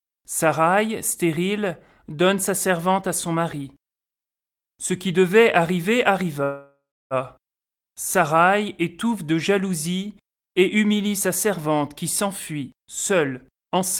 Sarai, stérile, donne sa servante à son mari. Ce qui devait arriver arriva. Sarai étouffe de jalousie et humilie sa servante qui s'enfuit, seule,